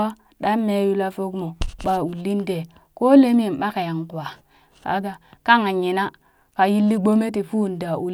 aa? ɗan mee yuu lafub mo ɓa ulin ɗee, ko lemin ɓakeyaŋ kwa ka ga kan yina kayili gbome ti fuu da uli